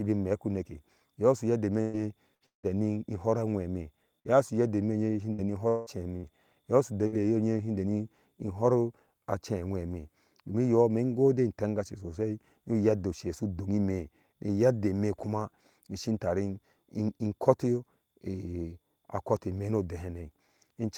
subu meku neke yo su yadda me ɛnye meku neke yo su yedde me ɛme si deni hor anwɛ me yo su yadda me ɛnye si deni hor ceime yo su delilime enye si deni hor a ceiɛ anwɛ me domi yoh me ingode tengashe sosai nu yadda ushe sa dunge me nu odehene inchenghe